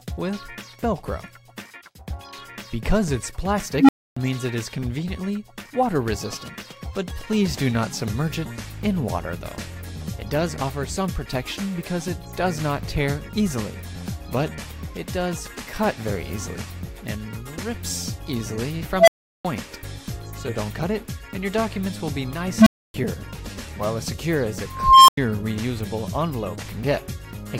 with Velcro. Because it's plastic, it means it is conveniently water resistant, but please do not submerge it in water though. It does offer some protection because it does not tear easily, but it does cut very easily and rips easily from point. So don't cut it, and your documents will be nice secure. While as secure as a clear, reusable envelope can get, it